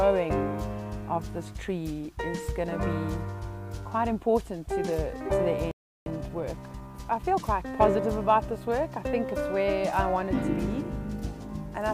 growing of this tree is going to be quite important to the, to the end I feel quite positive about this work. I think it's where I want it to be. And I